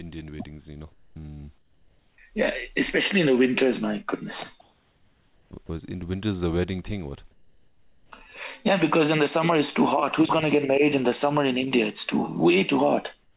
Indian weddings, you know. Mm. Yeah, especially in the winters. My goodness. was in the winters the wedding thing? What? Yeah, because in the summer it's too hot. Who's gonna get married in the summer in India? It's too way too hot.